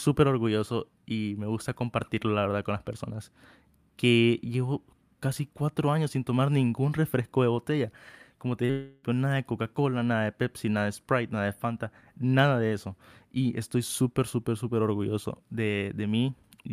súper orgulloso y me gusta compartirlo, la verdad, con las personas. Que llevo casi cuatro años sin tomar ningún refresco de botella. Como te dije nada de Coca-Cola, nada de Pepsi, nada de Sprite, nada de Fanta, nada de eso. Y estoy súper, súper, súper orgulloso de, de mí